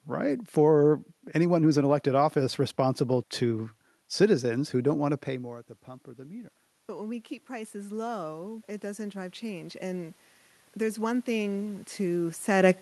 right, for anyone who's in elected office responsible to citizens who don't want to pay more at the pump or the meter. But when we keep prices low, it doesn't drive change. And there's one thing to set a